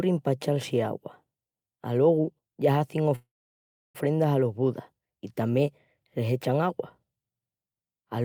pa echal-si augua. Alogu ya hazin ofrendas alos Budas i tamién les echan augua.